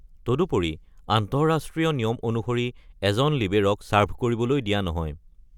তদুপৰি আন্তঃৰাষ্ট্ৰীয় নিয়ম অনুসৰি এজন লিবেৰ’ক চাৰ্ভ কৰিবলৈ দিয়া নহয়।